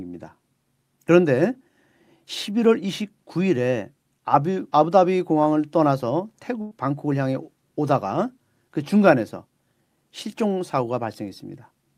비행입니다. 그런데 11월 29일에 아부, 아부다비 공항을 떠나서 태국 방콕을 향해 오다가 그 중간에서 실종 사고가 발생했습니다.